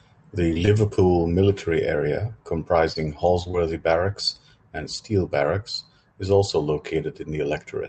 The Liverpool Military Area-comprising Holsworthy Barracks and Steele Barracks-is also located in the electorate.